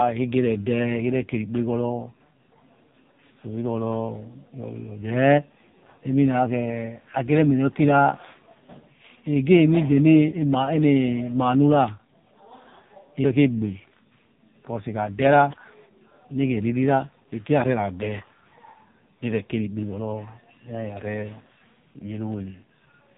ikhegerede ukhere keri ikpeghoror so uroro oyor then eminakhe ageremie onorkira egeh mem dene eni manu rar rirekhegbe cause ekhaderah nekhe ririrah egerareradeh nerekeri ikpeghoror nerarare yeru u were